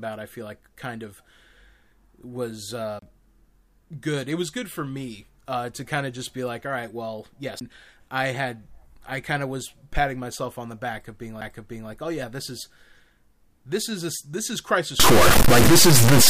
about, I feel like kind of was um, good. It was good for me uh, to kind of just be like, all right, well, yes, and I had I kind of was patting myself on the back of being like, oh yeah, this is this is a, this is Crisis Core. Like this is the